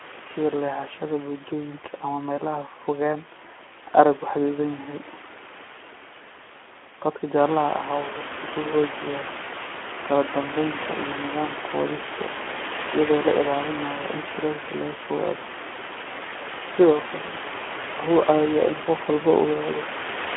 sida leexashada, buundooyinka ama meelaha fogaan araggu xadidan yahay. Qadka jalaha ah wuxuu xoojiyaa kala dambeynta iyo nidaamka wadista iyadoo la ilaalinayo in shilalka laga fogaado. Sidoo kale, waxa uu caawiyaa in qof walba ogaado